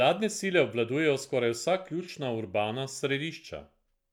Vladne sile obvladujejo skoraj vsa ključna urbana središča.